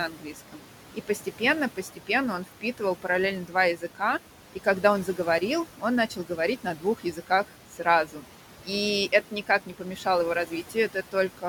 английском. И постепенно, постепенно он впитывал параллельно два языка, и когда он заговорил, он начал говорить на двух языках сразу. И это никак не помешало его развитию, это только